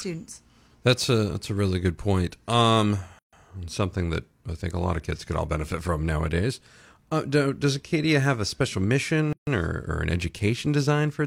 students. That's a that's a really good point. Um, something that I think a lot of kids could all benefit from nowadays. Uh, do, does Acadia have a special mission or, or an education design for